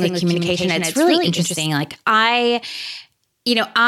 thing with communication. It's really interesting. Like I you know,